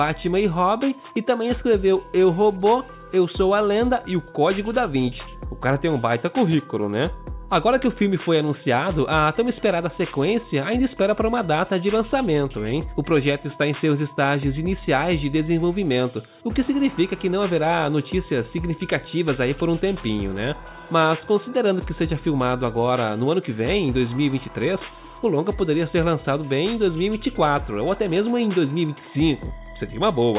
Batman e Robin, e também escreveu Eu Robô, Eu Sou a Lenda e O Código da Vinci. O cara tem um baita currículo, né? Agora que o filme foi anunciado, a tão esperada sequência ainda espera para uma data de lançamento, hein? O projeto está em seus estágios iniciais de desenvolvimento, o que significa que não haverá notícias significativas aí por um tempinho, né? mas considerando que seja filmado agora no ano que vem, em 2023, o longa poderia ser lançado bem em 2024 ou até mesmo em 2025. Seria uma boa,